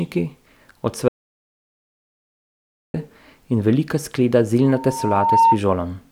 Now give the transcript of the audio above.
ocvrt in velika skleda zeljnate solate s fižolom.